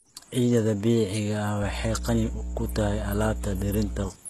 Ciidda dabiiciga ahi waxay qani ku tahay alaabta dhirta